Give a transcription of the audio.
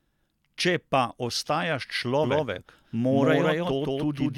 Če pa ostajaš človek, morajo to tudi